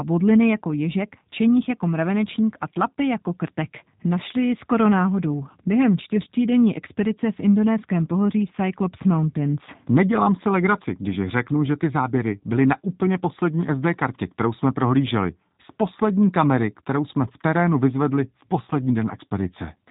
bodliny jako ježek, čeních jako mravenečník a tlapy jako krtek. Našli ji skoro náhodou. Během čtyřtýdenní expedice v indonéském pohoří Cyclops Mountains. Nedělám si legraci, když řeknu, že ty záběry byly na úplně poslední SD kartě, kterou jsme prohlíželi. Z poslední kamery, kterou jsme v terénu vyzvedli v poslední den expedice.